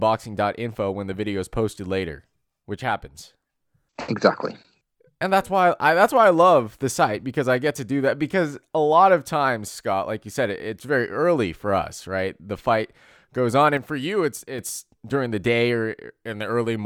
AsianBoxing.info when the video is posted later, which happens. Exactly and that's why I that's why I love the site because I get to do that because a lot of times Scott like you said it, it's very early for us right the fight goes on and for you it's it's during the day or in the early